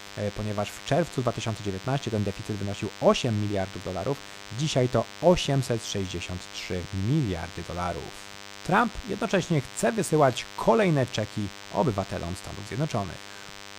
e, ponieważ w czerwcu 2019 ten deficyt wynosił 8 miliardów dolarów, dzisiaj to 863 miliardy dolarów. Trump jednocześnie chce wysyłać kolejne czeki obywatelom Stanów Zjednoczonych.